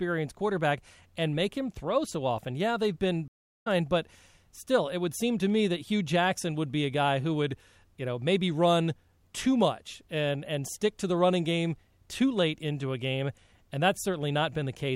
inexperienced quarterback and make him throw so often? Yeah, they've been behind, but still, it would seem to me that Hue Jackson would be a guy who would, you know, maybe run too much and and stick to the running game too late into a game, and that's certainly not been the case